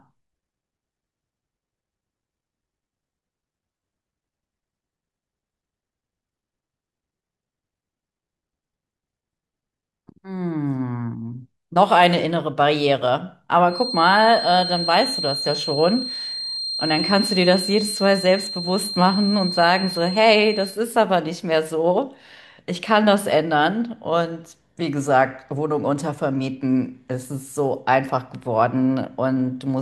Hm. Noch eine innere Barriere. Aber guck mal, äh, dann weißt du das ja schon. Und dann kannst du dir das jedes Mal selbstbewusst machen und sagen so, hey, das ist aber nicht mehr so. Ich kann das ändern. Und wie gesagt, Wohnung untervermieten, es ist so einfach geworden und du musst